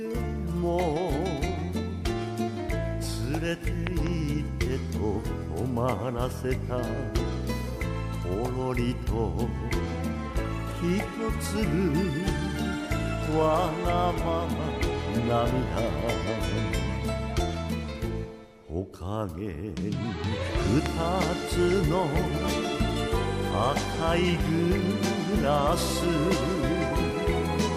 まらせたほろりと一つわがまま涙おかげ二つの赤いグラス